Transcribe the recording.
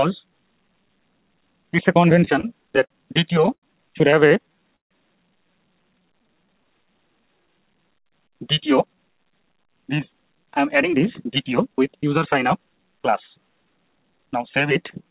because it's a convention that DTO should have a DTO. These I'm adding this DTO with user sign up class. Now save it